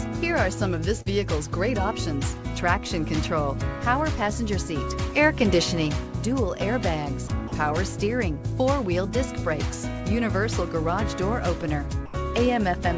Here are some of this vehicle's great options. Traction control, power passenger seat, air conditioning, dual airbags, power steering, four-wheel disc brakes, universal garage door opener, AM FM